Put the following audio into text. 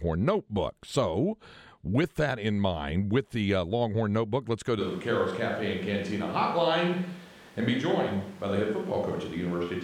Notebook. So with that in mind, with the uh, Longhorn Notebook, let's go to the Vaqueros Cafe and Cantina hotline and be joined by the head football coach of the University of